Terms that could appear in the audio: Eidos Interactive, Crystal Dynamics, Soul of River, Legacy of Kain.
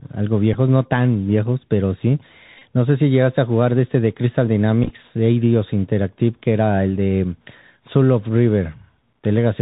algo viejos, no tan viejos, pero sí. No sé si llegaste a jugar de este de Crystal Dynamics Eidos Interactive, que era el de Soul of River, de Legacy